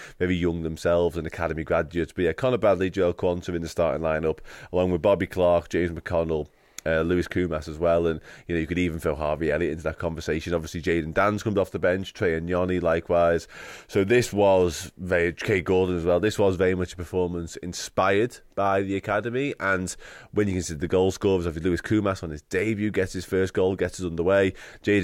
very young themselves and academy graduates. But yeah, Conor Bradley, Jarell Quansah in the starting lineup, along with Bobby Clark, James McConnell uh, Lewis Koumas as well. And, you know, you could even throw Harvey Elliott into that conversation. Obviously, Jayden Danns comes off the bench, Trey Nyoni likewise. So this was very, Kaide Gordon as well, this was very much a performance inspired by the academy. And when you consider the goal scorers, obviously Lewis Koumas on his debut gets his first goal, gets us underway. Jayden